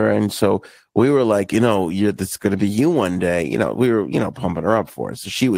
And so we were like, you know, you're is going to be you one day. You know, we were, you know, pumping her up for it. So she was